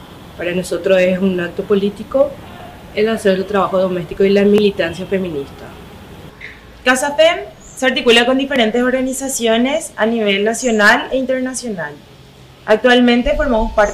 Para nosotros es un acto político el hacer el trabajo doméstico y la militancia feminista. Casa FEM se articula con diferentes organizaciones a nivel nacional e internacional. Actualmente formamos parte